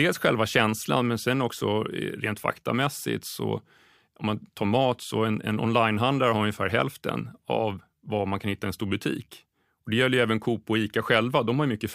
dels själva känslan, men sen också eh, rent faktamässigt så om man tar mat så en, en onlinehandlare har ungefär hälften av vad man kan hitta i en stor butik. Och det gäller även Coop och Ica själva. De har mycket